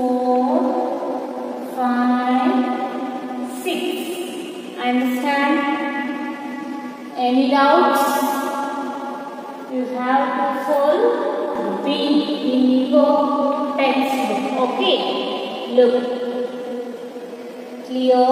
Look. Clear.